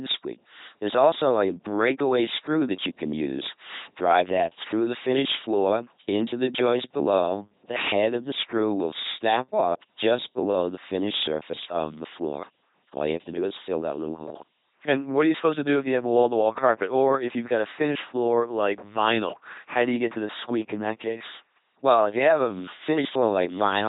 the squeak. There's also a breakaway screw that you can use. Drive that through the finished floor into the joist below. The head of the screw will snap off just below the finished surface of the floor. All you have to do is fill that little hole. And what are you supposed to do if you have wall to wall carpet or if you've got a finished floor like vinyl? How do you get to the squeak in that case? Well, if you have a finished floor like vinyl